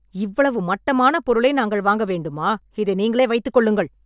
இவ்வளவு மட்டமான பொருளை நாங்கள் வாங்க வேண்டுமா? இதை நீங்களே வைத்துக் கொள்ளுங்கள்.